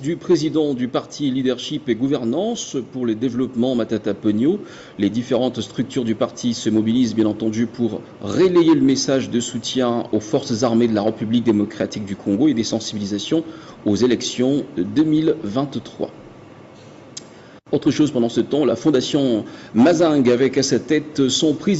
du président du parti Leadership et Gouvernance pour le développement Matata Pogno, les différentes structures du parti se mobilisent bien entendu pour relayer le message de soutien aux forces armées de la République démocratique du Congo et des sensibilisations aux élections de 2023. Autre chose, pendant ce temps, la Fondation Mazing, avec à sa tête son